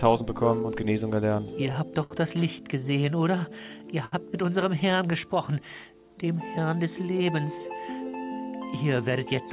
8000 bekommen und Genesung gelernt. Ihr habt doch das Licht gesehen, oder? Ihr habt mit unserem Herrn gesprochen, dem Herrn des Lebens. Ihr werdet jetzt